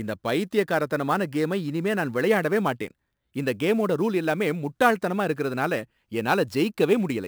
இந்த பைத்தியக்காரத்தனமான கேமை இனிமே நான் விளையாடவே மாட்டேன். இந்த கேமோட ரூல் எல்லாமே முட்டாள்தனமா இருக்கறதுனாலதான், என்னால ஜெயிக்கவே முடியலை.